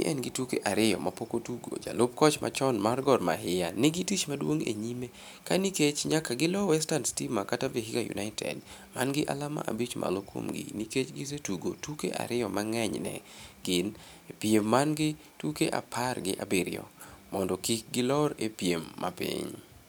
en gi tuke ariyo ma pok otugo, jalup koch machon mar Got Mahia nigi tich maduong' e nyime ka nikech nyaka gilo Western Stima kata Vihiga United, mangi alama abich malo kuomgi nikech gisetugo tuke ariyo mang'eny ne gin e piem mangi tuke apar gi abiriyo, mondo kik gilor e piem mapiny.